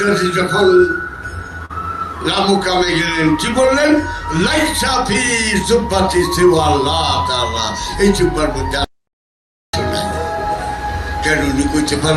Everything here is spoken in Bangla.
মুখার্জি যখন রামুকামে গেলেন কি বললেন লাইসাফি সুব্বাতি সিওয়া এই জুব্বার মধ্যে নাই কেন উনি করতে